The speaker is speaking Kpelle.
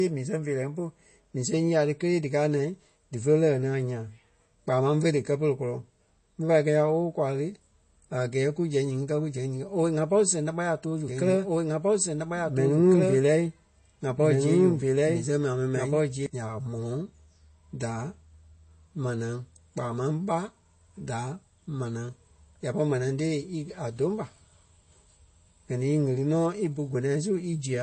mii sɛŋ feerɛ ŋí polu. Mii sɛŋ nyíi ŋí ti kélee díkaa naa dífe lɛɣɛ ní a ńyãa. Kpaa máŋ fé dí kɛ́ pere kɔlɔŋ. Ḿve pâi kɛɛ ya ooo kwa lí a gɛɛ kú zɛŋ nyíŋi kɛ kú zɛŋ nyíŋi kɛ owei ŋa pɔri sɛŋ ta pa ya tóo zu. Kɛlɛ mɛni ŋuŋ feerɛi ŋa pɔri ziɣe zu mii sɛŋ maa mɛni ma nya ɓa mɔlɔŋ da manaa kpaa máŋ ɓá da manaa. Ya pɔri manaa tée í- a dôŋ ɓa gɛ ni í ɣili nɔ í bú gonâ su í zia,